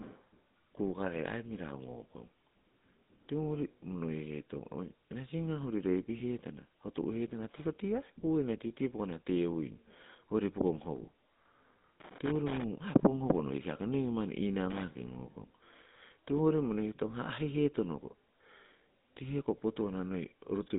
kukarei aii mirahu ngokong. Tiwongori monoihetong, ong ana singa huriroi pihetana, hotu'hetana tiko tii aii puina pokona tewuina hoyori pokong howo. Tiwongori oh koh pokong howo manni hoigi hewaki inagah ki ngokong. Tiwogori monoietong ha'hihetong ko, tikiheko potuwano noi orutiru